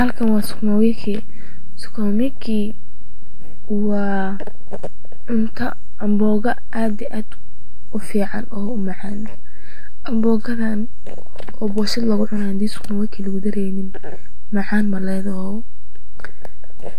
waa sukuma wiki, waa cunto aad iyo aad ufican oo umacaan, hadii cuntada lagu darin ma macaneneso,